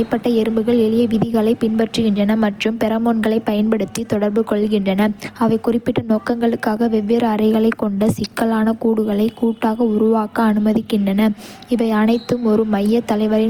தனிப்பட்ட எறும்புகள் எளிய விதிகளைப் பின்பற்றுகின்றன மற்றும். பெரோமோன்களைப் பயன்படுத்தி தொடர்பு கொள்கின்றன, அவை குறிப்பிட்ட நோக்கங்களுக்காக வெவ்வேறு அறைகளைக் கொண்ட சிக்கலான கூடுகளை கூட்டாக உருவாக்க அனுமதிக்கின்றன, இவை அனைத்தும் ஒரு மையத் தலைவரின்